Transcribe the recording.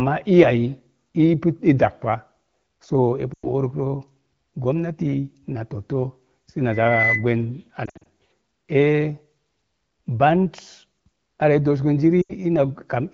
amaa iyai i pu i dakpa. Soo epu oorəkrə, gomnati na totə səna zaa gwen anan. Ee, bant ara i dooskən jiri ina kam